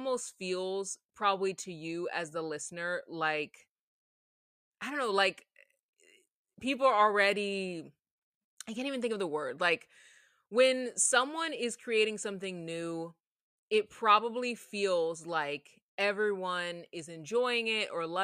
almost feels probably to you as the listener like I don't know, like eh, people are already I can't even think of the word. Like when someone is creating something new, it probably feels like everyone is enjoying it or